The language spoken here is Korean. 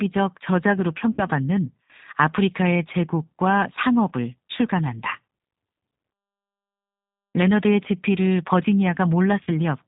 저작으로 평가받는 아프리카의 제국과 상업을 출간한다. 레너드의 지피를 버지니아가 몰랐을 리